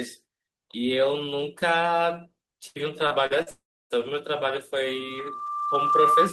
e eu nunca tive um trabalho assim, só- meu trabalho foi como professor,